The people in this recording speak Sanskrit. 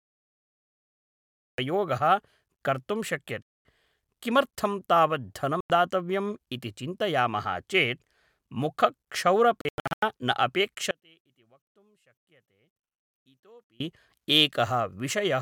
मुखक्षौरफेनकस्य उपयोगः कर्तुं शक्यते किमर्थं तावत् धनं दातव्यम्‌ इति चिन्तयामः चेत् मुखक्षौरफेनः न अपेक्षते एकः विषयः